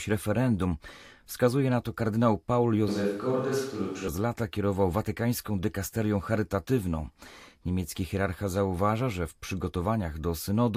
referendum. Wskazuje na to kardynał Paul Józef Kordes, który przez lata kierował watykańską dykasterią charytatywną. Niemiecki hierarcha zauważa, że w przygotowaniach do synodu